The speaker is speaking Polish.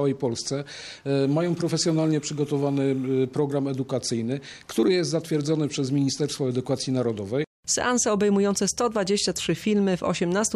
całej Polsce, mają profesjonalnie przygotowany program edukacyjny, który jest zatwierdzony przez Ministerstwo Edukacji Narodowej. Seanse obejmujące 123 filmy w 18